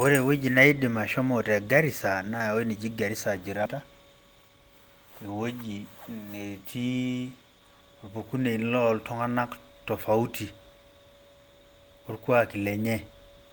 Ore ewueji naidim ashomo te Garissa naa ewueji naji Garissa giraffe centre. Ewueji netii olpukunet loo iltung`anak tofauti o ilkuaki lenye.